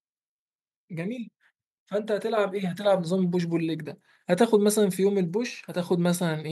جميل فانت هتلعب ايه هتلعب نظام بوش بول ليج ده هتاخد مثلا في يوم البوش هتاخد مثلا